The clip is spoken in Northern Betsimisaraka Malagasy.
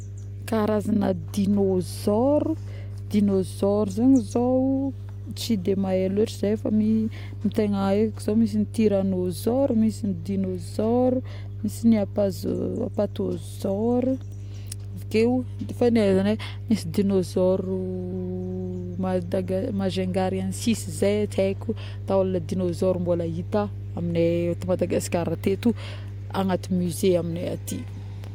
karazagna dinôzôro dinôzôro zagny Zao tsy de mahay lôtra zahay fa mi tegna aiko zao tiranozor ,misy dinosaure, misy apoz patôzôro, avy keo fa ny ahaizagnay misy dinôzôro madaga majungarinsis zay tsy aiko taolagna dinôzôro mbola hita aminay eto Madagasikara teto agnaty musé aminay aty